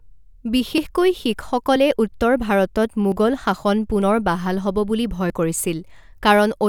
বিশেষকৈ শিখসকলে উত্তৰ ভাৰতত মোগল শাসন পুনৰ বাহাল হ'ব বুলি ভয় কৰিছিল কাৰণ